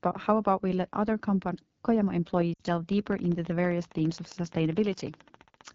but how about we let other Kojamo Kojamo employees delve deeper into the various themes of sustainability?